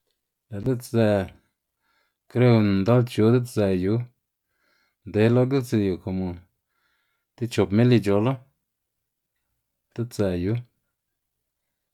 Lë' di'tsë kreo ndalc̲h̲o di'tsë yu nter lo gitslyu yu komo ti chop mil ic̲h̲olu, di'tsë yu.